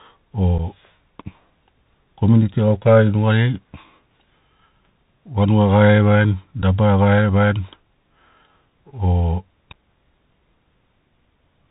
o komuniti gaukarari nugariai vanuga ga iarevaiani dabara ga iarevaiani o